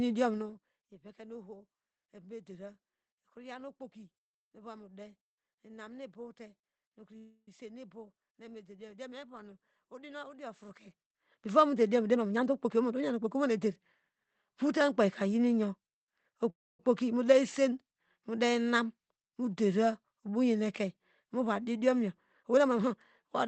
eyi idiom nu ivekeno oho eva medeir kroyaw nu okpoki nu ova mude inam nu ibor te nukro isen no ibote idiom yo oderima mu oyande okpoki omutobo owani dire votam kpeika iyin iyi kpoki mude isen nu inam modera oboyi ekem moya didion yo ewei nu